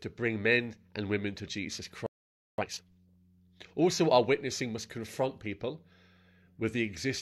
to bring men and women to Jesus Christ. Also, our witnessing must confront people with the existence